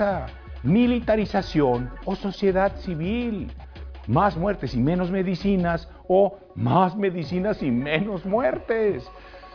militarización o sociedad civil, más muertes y menos medicinas o más medicinas y menos muertes,